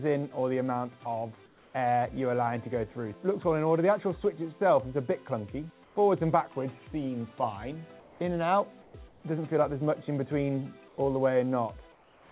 in or the amount of air you're allowing to go through. Looks all in order. The actual switch itself is a bit clunky. Forwards and backwards seem fine. In and out it doesn't feel like there's much in between all the way and not.